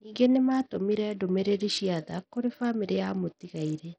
Ningĩ nĩ maatũmire ndũmĩrĩri cia tha kũrĩ famĩlĩ ya mũtigaire.